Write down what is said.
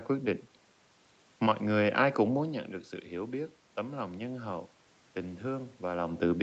quyết định mọi người ai cũng muốn nhận được sự hiểu biết tấm lòng nhân hậu tình thương và lòng từ